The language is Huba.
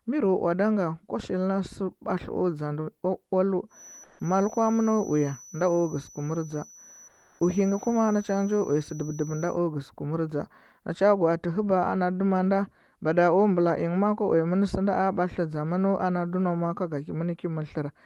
mwo owada nga kwa shilna sɚ ɓatli o dȝa nde oal oalu mal kwa mɚno uya nda o gɚȝi kum ur dȝa uhɚ ngɚ kuma na cha ngɚ njo uya sɚ dubidubi na o gɚȝi kamur dȝa na cha gwaati hɚba ana dɚma nda mada o mbula ingɚ ana dɚma nda mada o mbula ingɚ ma. a kwa uya mɚn sɚna a ɓatliti dȝaminɚ ana dunama ka gamɚn kɚ mɚr tlɚr